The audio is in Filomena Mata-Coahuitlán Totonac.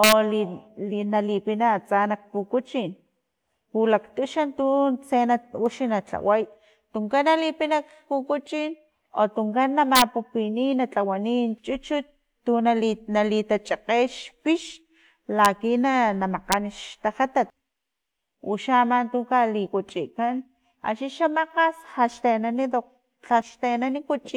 O li- li nali pina atsa nak pukuchin pulaktu xantu tse na lhaway tunkan na lipina kpukuchin, o tunkan na mapupiniy na tlawaniy chuchut tu nali- nali chakge xpix laki na- na makgan xtajatat uxa ama tu kalikuchikan axixa makgast lhaxteanani doctor lhalh xtenan kuchina